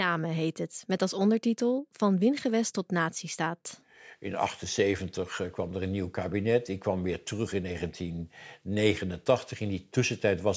heet het, met als ondertitel Van wingewest tot natiestaat. In 1978 eh, kwam er een nieuw kabinet. Ik kwam weer terug in 1989. In die tussentijd was